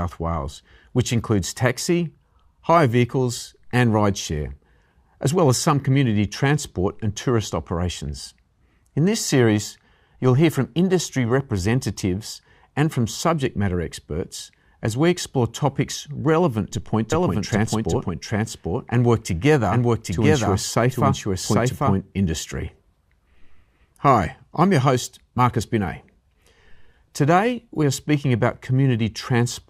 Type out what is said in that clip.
South Wales, which includes taxi, hire vehicles, and rideshare, as well as some community transport and tourist operations. In this series, you'll hear from industry representatives and from subject matter experts as we explore topics relevant to point to point transport and work together to ensure safer point-to-point industry. Hi, I'm your host, Marcus Binet. Today, we are speaking about community transport,